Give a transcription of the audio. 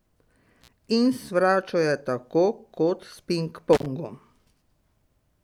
In s fračo je tako kot s pingpongom.